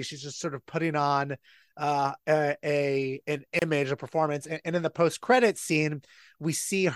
She's just sort of putting on uh, a, a, an image, a performance, and, and in the post credit scene, we see